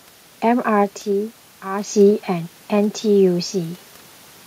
M R T R C and N T U C